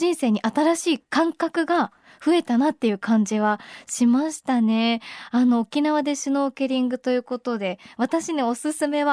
人生に新しい感覚が増えたなっていう感じはしましたねあの沖縄でシュノーケリングということで私ねおすすめ